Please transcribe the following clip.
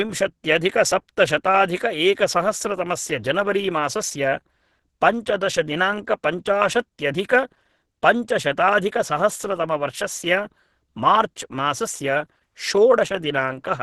त्रयोविंशत्यधिकसप्तशताधिक एकसहस्रतमस्य जनवरी मासस्य पञ्चदशदिनाङ्क पञ्चाशत्यधिक पञ्चशताधिकसहस्रतमवर्षस्य मार्च् मासस्य षोडशदिनाङ्कः